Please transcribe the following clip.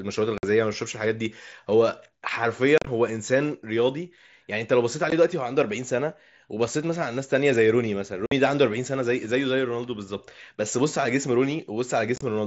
المشروبات الغازيه ما بيشربش الحاجات دي هو حرفيا هو انسان رياضي يعني انت لو بصيت عليه دلوقتي هو عنده 40 سنه وبصيت مثلا على ناس تانية زي روني مثلا روني ده عنده 40 سنه زي زيه زي رونالدو بالظبط بس بص على جسم روني وبص على جسم رونالدو